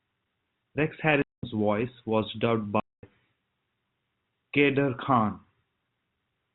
Rex Harrison's voice was dubbed by Kader Khan.